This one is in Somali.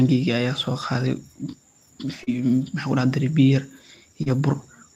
rangi aya soqadhi, mxaa ku daxdari biya yar iyo buur